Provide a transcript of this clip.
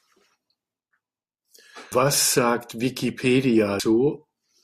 Was sagt Wikipedia dazu?